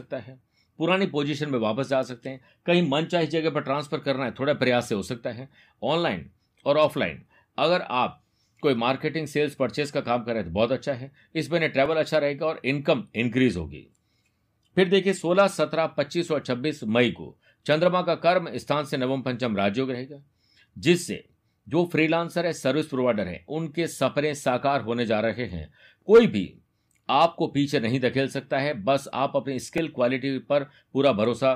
सकता है पुरानी पोजीशन में वापस जा सकते हैं कहीं मन चाहे जगह पर ट्रांसफर करना है थोड़ा प्रयास से हो सकता है ऑनलाइन और ऑफलाइन अगर आप कोई मार्केटिंग सेल्स परचेस का काम करें तो बहुत अच्छा है इस महीने ट्रैवल अच्छा रहेगा और इनकम इंक्रीज होगी फिर देखिए 16, 17, 25 और 26 मई को चंद्रमा का कर्म स्थान से नवम पंचम राजयोग रहेगा जिससे जो फ्रीलांसर है सर्विस प्रोवाइडर है उनके सपने साकार होने जा रहे हैं कोई भी आपको पीछे नहीं धकेल सकता है बस आप अपनी स्किल क्वालिटी पर पूरा भरोसा